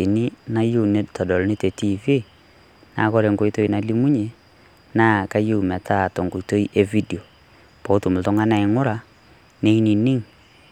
naiyeu neidoluni te tv, naa kore nkotoi nalimunye naa kaiyeu metaa te nkotoi e vidoo pootum ltung'ani aing'ura, neinining',